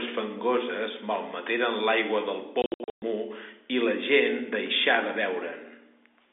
fangoses malmeteren l'aigua del pou comú i la gent deixà de beure'n.